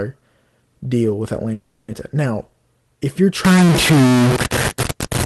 deal with Atlanta. Now, if you're trying to prove yourself